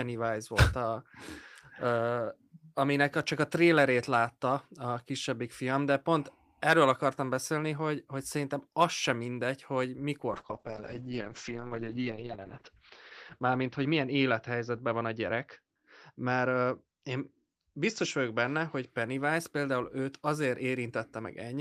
Pennywise volt a, a aminek csak a trélerét látta a kisebbik fiam, de pont erről akartam beszélni, hogy, hogy szerintem az sem mindegy, hogy mikor kap el egy ilyen film, vagy egy ilyen jelenet. Mármint, hogy milyen élethelyzetben van a gyerek, mert uh, én biztos vagyok benne, hogy Pennywise például őt azért érintette meg ennyire,